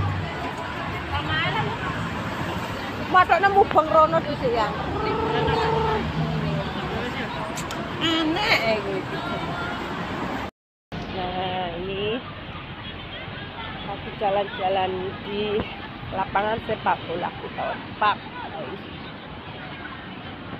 nemu bang rono sini ya. Aneh eh, iki. Gitu. Nah, ini masih jalan-jalan di lapangan sepak bola kita Pak.